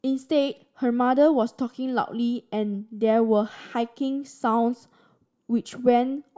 instead her mother was talking loudly and there were hacking sounds which went